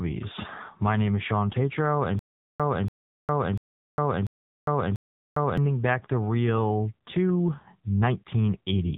movies. My name is Shawn Tetrault, and winding back the reel to 1980.